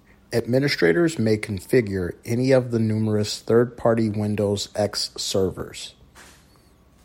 Administrators may configure any of the numerous third-party Windows X servers.